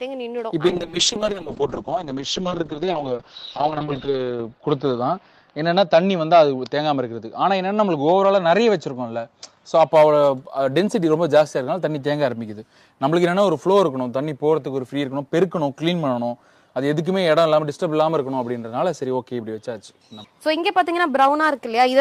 தேங்கி நின்றுடும் இப்போ இந்த மெஷ் மாதிரி நம்ம போட்டிருக்கோம் இந்த மெஷ் மாதிரி இருக்கிறதே அவங்க அவங்க நம்மளுக்கு கொடுத்தது தான் என்னென்னா தண்ணி வந்து அது தேங்காமல் இருக்கிறதுக்கு ஆனால் என்னென்னா நம்மளுக்கு ஓவராலாக நிறைய வச்சுருக்கோம்ல ஸோ அப்போ அவ்வளோ டென்சிட்டி ரொம்ப ஜாஸ்தியாக இருக்கனால தண்ணி தேங்க ஆரம்பிக்குது நம்மளுக்கு என்னென்னா ஒரு ஃப்ளோ இருக்கணும் தண்ணி போகிறதுக்கு ஒரு ஃப்ரீ இருக்கணும் பெருக்கணும் க்ளீன் பண்ணணும் அது எதுக்குமே இடம் இல்லாமல் டிஸ்டர்ப் இல்லாமல் இருக்கணும் அப்படின்றனால சரி ஓகே இப்படி வச்சாச்சு ஸோ இங்கே பார்த்தீங்கன்னா ப்ரௌனாக இருக்கு இல்லையா